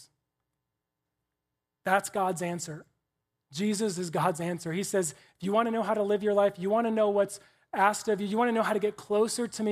That's God's answer. Jesus is God's answer. He says, if you want to know how to live your life, you want to know what's asked of you, you want to know how to get closer to me,